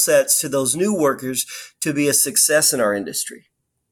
sets to those new workers to be a success in our industry.